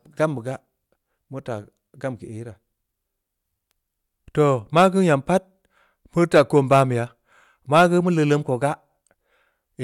gambe gaa, meu ta gam keu ai raa, toh! Ma geu nyam pat, meu teu taa kon banbeya, maa geu meu leuleum koka, ii